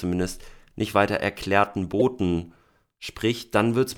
zumindest, nicht weiter erklärten Boten spricht, dann wird es